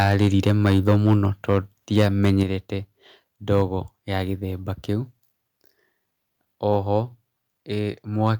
nĩndarĩrire maitho mũno tondũ ndia menyerete ndogo ya gĩhemba kĩu, oho mwaki